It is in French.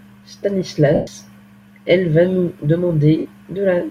Stanislas, elle va nous demander de la